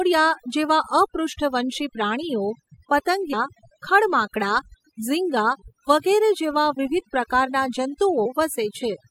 કરોળિયા જેવા અપૃષ્ઠવંશી પ્રાણીઓ, પતંગિયા, ખડ્માંકડા, ઝીંગા વગેરે જેવા વિવિધ પ્રકારના જંતુઓ વસે છે.